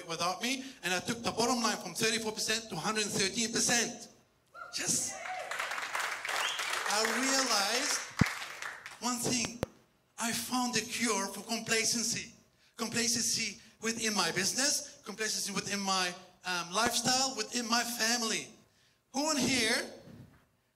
without me. And I took the bottom line from 34% to 113%. Just, I realized one thing. I found a cure for complacency. Complacency within my business, complacency within my um, lifestyle, within my family. Who in here